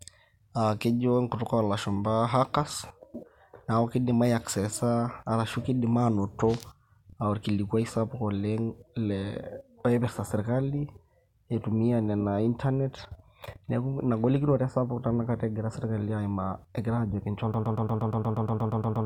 Naa Kejo ng'utuk e lashumpaa hackers .Naa kedimaa aikesesa arashu kidim ainoto enkilukoi sapuk oleng le pesa e sirkali netumia neinea internet .Neeku naing'ulita taatai sapuk ejiraa sirkali ajo kincho